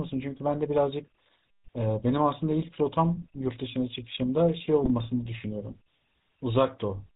musun? Çünkü ben de birazcık e, benim aslında ilk rotam yurt dışına çıkışımda şey olmasını düşünüyorum. Uzak Doğu.